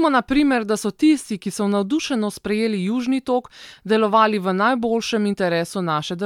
na primer, da so tisti, ki so navdušeno sprejeli Južni tok, delovali v najboljšem interesu naše